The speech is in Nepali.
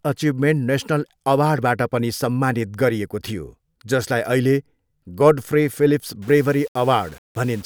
अचिभमेन्ट नेसनल अवार्डबाट पनि सम्मानित गरिएको थियो जसलाई अहिले गोडफ्रे फिलिप्स ब्रेभरी अवार्ड भनिन्छ।